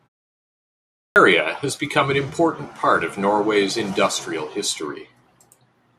area has become an important part of Norway's industrial history.